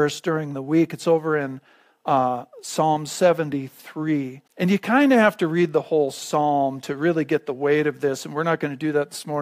during the week. It's over in uh, Psalm 73. And you kind of have to read the whole psalm to really get the weight of this. And we're not going to do that this morning,